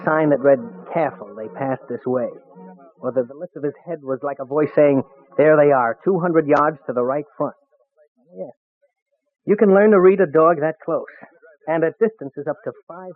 sign that read, Careful, they passed this way. Or that the lift of his head was like a voice saying, There they are, 200 yards to the right front. Yes. You can learn to read a dog that close, and at distances up to 500